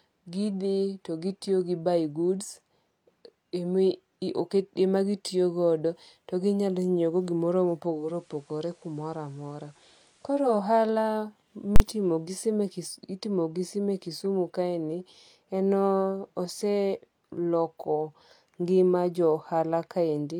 Gidhi to gitiyo gi Buy Goods. Ema gitiyo godo. To ginyalo nyiew godo gimoro mopogore opogore kumoro amora. Koro ohala mitimo gi simu Kisumo kaendi oseloko ngima jo ohala kaendi